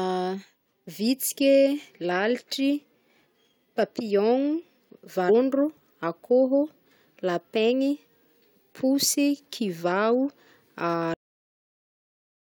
Vitsike, lalitry, papillon-gno, tandrondro, akoho, lapin-ngy, posy, kivào,